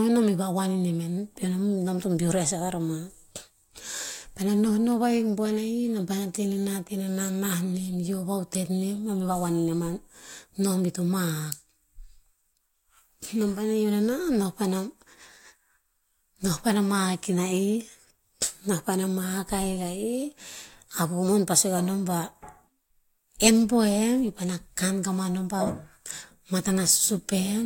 e nom e va'uhuuan i nem ya. Pe nom- nom to beoh re'es ro mah. Paena nohnoh vahik buan a'i, nom paena teh nenah- teh nenah, nah nem, hio vahutet nem nom e va'uhuan e nem a noh bi to mahak. Nom paena hio nenah noh paena- noh paena mahak en a'i, noh paena mahak ahik a'i, avu mon paena sue kanom bah, en po hem, paena kan kamah nom a matan a susupen,